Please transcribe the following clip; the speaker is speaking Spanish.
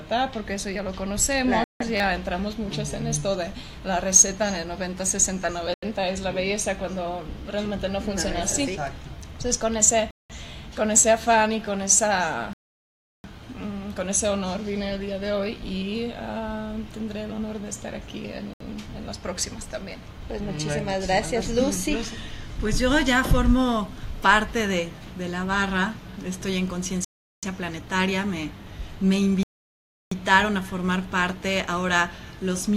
ta, porque eso ya lo conocemos, ya entramos muchas en esto de la receta en el 90, 60, 90, es la belleza cuando realmente no funciona así. Entonces con ese, con ese afán y con esa mm, con ese honor vine el día de hoy y ah, tendré el honor de estar aquí en, las próximas también. Pues muchísimas gracias, Lucy. Pues yo ya formo parte de, la barra, estoy en Conciencia Planetaria, me, me invitaron a formar parte ahora los